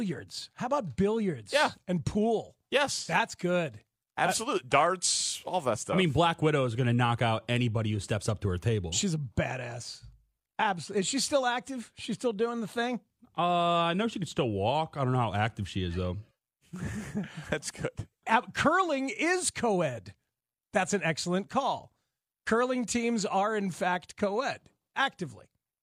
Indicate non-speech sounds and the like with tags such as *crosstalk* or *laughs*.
billiards. How about billiards? Yeah. And pool. Yes. That's good. Uh, Absolutely. Darts, all that stuff. I mean, Black Widow is going to knock out anybody who steps up to her table. She's a badass. Absolutely. Is she still active? She's still doing the thing? Uh, I know she can still walk. I don't know how active she is, though. *laughs* That's good. curling is co ed. That's an excellent call. Curling teams are, in fact, co ed actively.